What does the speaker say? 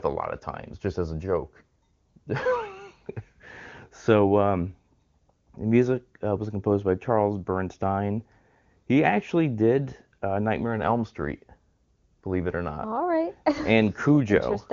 a lot of times, just as a joke. so, um, the music uh, was composed by Charles Bernstein, he actually did uh, Nightmare on Elm Street, believe it or not. All right. And Cujo. Interesting.